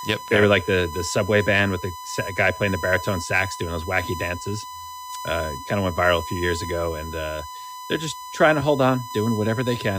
Yep. They were like the the subway band with the guy playing the baritone sax doing those wacky dances uh, kind of went viral a few years ago, and uh, they're just trying to hold on, doing whatever they can,